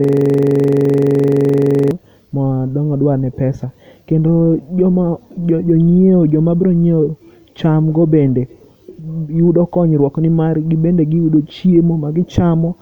ne ma dang' odwane pesa. Kendo jomo jo nyieo joma bro nyieo cham go bende bi yudo konyruok nimar gibende giyudo chiemo ma gichamo